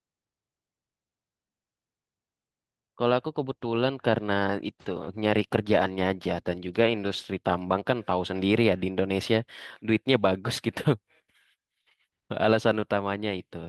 Kalau aku kebetulan karena itu nyari kerjaannya aja dan juga industri tambang kan tahu sendiri ya di Indonesia duitnya bagus gitu. Alasan utamanya itu.